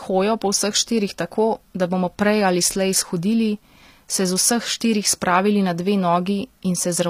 hojo po vseh štirih tako, da bomo prej ali slej shodili, se z vseh štirih spravili na dve nogi in se